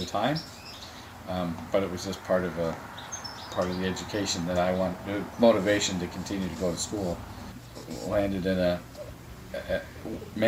a time, um, but it was just part of a part of the education that I want motivation to continue to go to school landed in a